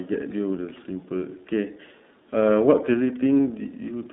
get you the simple K uh what crazy thing did you